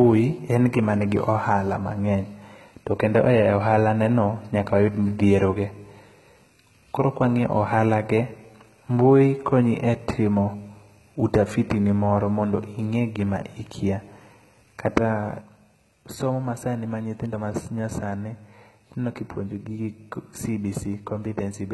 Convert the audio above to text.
Mbui en gima nigi ohala mang'eny. To kendo e ohala ne no, nyaka oyud midhiero ge. Koro kwang'iyo ohala ge, mbui konyi e timo utafiti ni moro mondo ing'e gima ikiya. Kata somo ma sani ma nyithindo ma nyasani, aneno kipuonjo gi gik CBC-competency